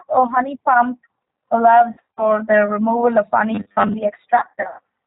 or honey pump allows for the removal of honey from the extractor.